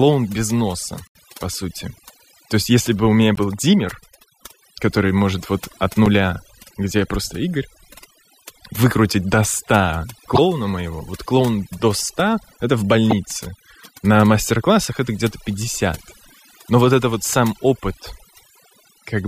клоун без носа, по сути. То есть если бы у меня был Димер, который может вот от нуля, где я просто Игорь, выкрутить до ста клоуна моего. Вот клоун до ста это в больнице. На мастер-классах это где-то 50. Но вот это вот сам опыт, как